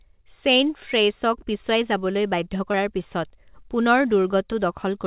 Saint ফ্ৰেইছক পিছুৱাই যাবলৈ বাধ্য কৰাৰ পিছত পুনৰ দুৰ্গটো দখল